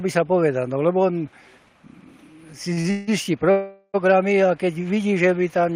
by sa povedať, no lebo on si zistí programy a keď vidí, že by tam